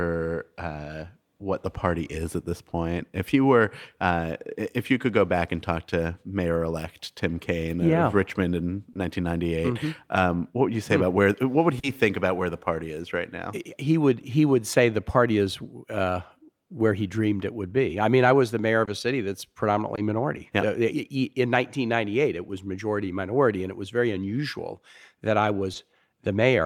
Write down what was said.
for uh, what the party is at this point. If you were, uh, if you could go back and talk to Mayor-elect Tim Kaine yeah. of Richmond in 1998, mm-hmm. um, what would you say mm-hmm. about where? What would he think about where the party is right now? He would. He would say the party is. Uh, where he dreamed it would be. I mean, I was the mayor of a city that's predominantly minority. Yeah. Uh, in 1998, it was majority minority, and it was very unusual that I was the mayor